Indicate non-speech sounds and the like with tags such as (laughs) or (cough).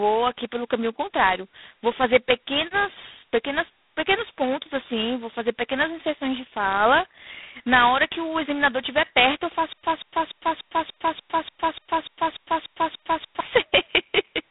vou aqui pelo caminho contrário. Vou fazer pequenas, pequenas, pequenos pontos assim, vou fazer pequenas inserções de fala. Na hora que o examinador estiver perto, eu faço passei. (laughs)